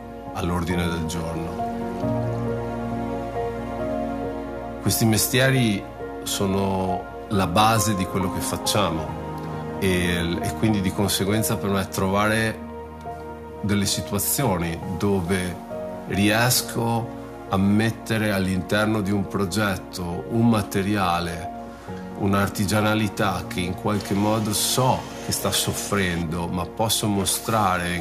all'ordine del giorno. Questi mestieri sono la base di quello che facciamo e, e quindi di conseguenza per me trovare delle situazioni dove riesco a mettere all'interno di un progetto un materiale, un'artigianalità che in qualche modo so che sta soffrendo, ma posso mostrare in